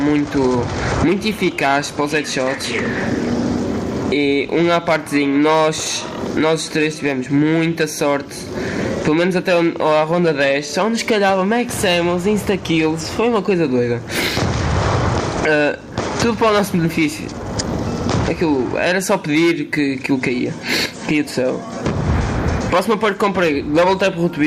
muito... Muito eficaz para os headshots. E um à partezinho, nós... Nós os três tivemos muita sorte pelo menos até a ronda 10, só nos calhava Max Samuels, Insta-Kills, foi uma coisa doida. Uh, tudo para o nosso benefício. Aquilo, era só pedir que aquilo caía. Caía do céu. Próxima parte que comprei, Double Tap Root